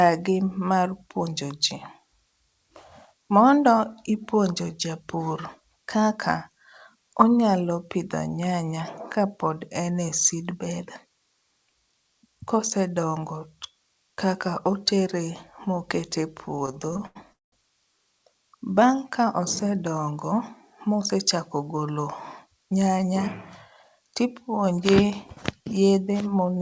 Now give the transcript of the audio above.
gi mar puonjo jii. Mondo ipuonjo japur kaka onyalo pidho nyanya kapod en e seedbed kosedongo kaka otere mokete e puodho. Bang' ka osedongo mosechako golo nyanya tipuonje yedhe